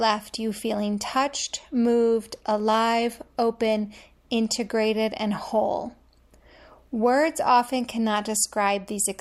left you feeling touched, moved, alive, open, integrated, and whole. Words often cannot describe these